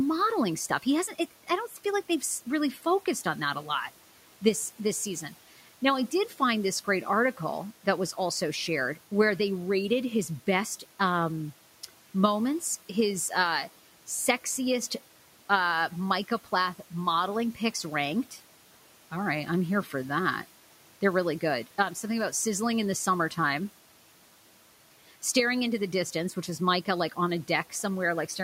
modeling stuff? He hasn't, it, I don't feel like they've really focused on that a lot this this season. Now I did find this great article that was also shared where they rated his best um, moments, his uh, sexiest uh, Micah Plath modeling picks ranked. All right, I'm here for that. They're really good. Um, something about sizzling in the summertime staring into the distance, which is Micah like on a deck somewhere, like staring